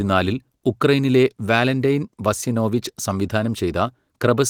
പതിനാലിൽ ഉക്രെയ്നിലെ Valentyn Vasyanovych സംവിധാനം ചെയ്ത